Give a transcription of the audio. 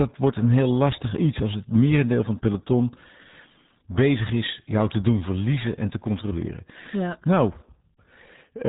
dat wordt een heel lastig iets als het merendeel van het peloton bezig is jou te doen verliezen en te controleren. Ja. Nou,